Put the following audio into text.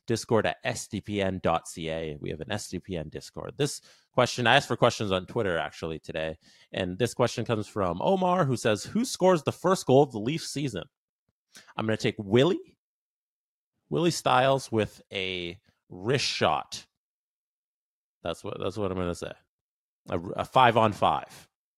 Discord at sdpn.ca. We have an SDPN Discord. This question I asked for questions on Twitter actually today, and this question comes from Omar, who says, "Who scores the first goal of the Leaf season?" I'm going to take Willie. Willie Styles with a wrist shot. That's what that's what I'm going to say. A, a, five on five.